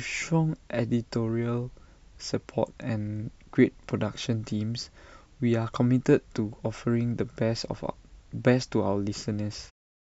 strong editorial support and great production teams we are committed to offering the best of our best to our listeners